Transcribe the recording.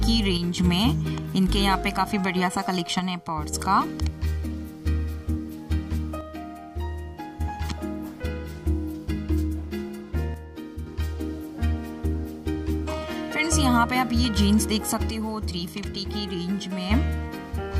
की रेंज में इनके यहाँ पे काफ़ी बढ़िया सा कलेक्शन है पर्स का फ्रेंड्स यहाँ पे आप ये जीन्स देख सकते हो 350 की रेंज में